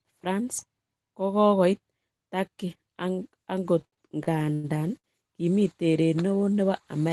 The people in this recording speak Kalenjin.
France kogoit Turkey agot ngandan kimi teeret nee ooh nebo